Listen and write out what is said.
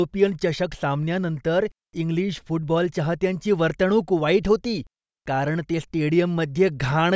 European चषक सामन्यानंतर English football चाहत्यांची वर्तणूक वाईट होती, कारण ते स्टेडियममध्ये घाण